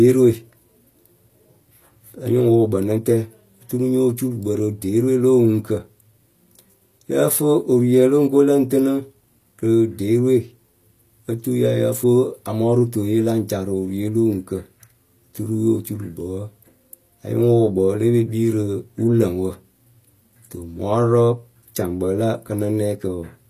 deerɨ we, ǝ nyɨ ŋ wʊʊ kpɨ nɨ tɛ turu nyo culu kpɨ rɨ deerɨ we lo oŋuŋkǝ Yǝ́ǝ fɨ oruyǝ lo ŋ ko lǝ ŋ tɨnɨ. rɨ deerǝ we oturu ya yǝ́ǝ fǝ amɔɔrʊtoyɨ we la ŋ ca rɨ oruye lo oŋuŋkǝ turu yo culu kpɨ wǝǝ, a lɨ ŋ wʊʊ kpɩ le pe kpii rɨ wulǝŋwǝ Wɨmɔɔrʊcaŋkpǝ la kɨnɨnɛkǝ wɔɔ